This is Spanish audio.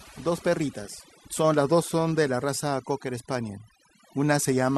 dos perritas. Son, las dos son de la raza Cocker Spaniel. Una se